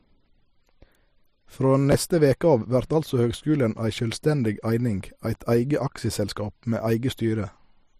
Frå neste veke av vert altså høgskulen ei sjølvstendig eining, eit eige aksjeselskap med eige styre.